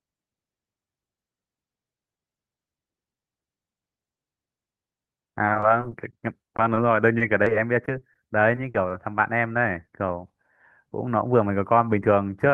à vâng cái- vâng đúng rồi đương nhiên cái đấy em biết chứ đấy như kiểu thằng bạn em đấy kiểu cũng nó cũng vừa mới có con bình thường trước